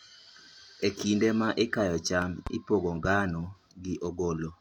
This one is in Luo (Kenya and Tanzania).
E kinde ma ikayo cham, ipogo ngano gi ogolo.